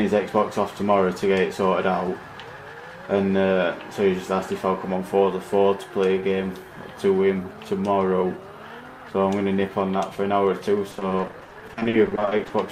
his Xbox off tomorrow to get it sorted out. And uh, so he just asked if I'll come on Forza 4 to play a game to him tomorrow. So I'm going to nip on that for an hour or two. So if any of you have got Xbox